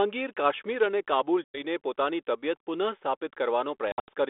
જહાંગીર કાશ્મીર અને કાબુલ જઈને પોતાની તબિયત પુનઃસ્થાપિત કરવાનો પ્રયાસ કરી